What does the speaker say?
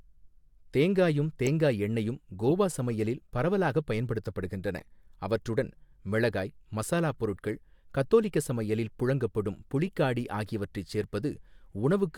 தேங்காயும் தேங்காய் எண்ணெயும் கோவா சமையலில் பரவலாகப் பயன்படுத்தப்படுகின்றன, அவற்றுடன் மிளகாய், மசாலாப் பொருட்கள், கத்தோலிக்க சமையலில் புழங்கப்படும் புளிக்காடி ஆகியவற்றைச் சேர்ப்பது உணவுக்கு